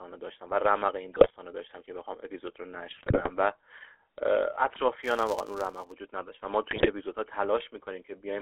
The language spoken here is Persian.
رو داشتم و رمق این داستان رو داشتم که بخوام اپیزود رو نش بدم و اطرافیانم واقعا اون رمق وجود نداشت و ما توی این اپیزودها تلاش میکنیم که بیایم